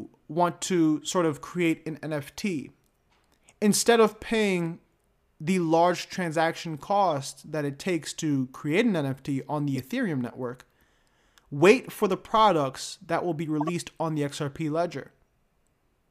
want to sort of create an NFT, instead of paying the large transaction cost that it takes to create an NFT on the Ethereum network, wait for the products that will be released on the XRP ledger.